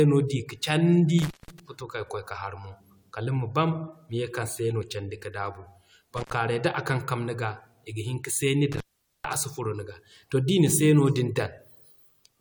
Candi ga tun kay kwaay harmunu kaliŋ ma ban ma ye k'a Seeno ban Candi ka daabu. Bankaaray d'a kankam niga, i ga hin ka Seeni si furo niga. To d'i na Seeno din dan